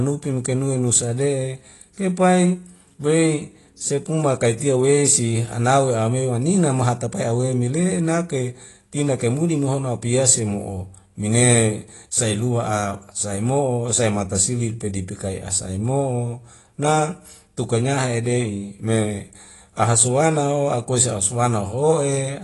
nupi mukenue nusa de'e te pai se pung makaitia wesi hanawe amewe nina mahatapae awemile nauke tina kaimuli mehono apeyase mo'o mene sailu a saimo'o saimata silipedipekai as aimo na tuakanya hede'i me ahusuana o akuise asuona waho'e